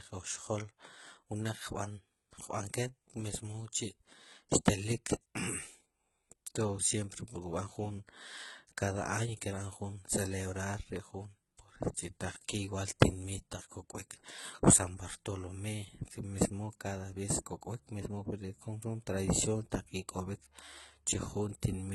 ajxjool wnaq kb'anken mesmood chi' xtelik todo simpre kirb'an juun cada año kirb'an juun celebrar ri jun wa'chi'kel waal tinmit taq k'ok'wiik wu san b'artolome mes mood cada mees kok'wiik son tradición taq ki'k'ob'iik chi jun tinmiit